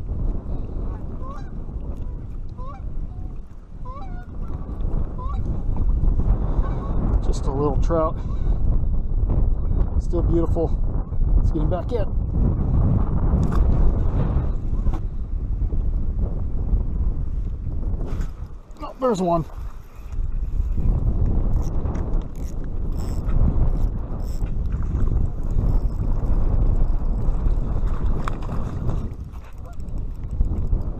Just a little trout. Still beautiful. Let's get him back in. Oh, there's one.